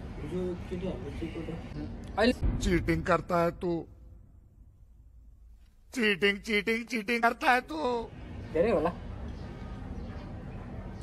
अहिले चिटिङ गर्दा है तू चिटिङ चिटिङ चिटिङ गर्दा है तू धेरै होला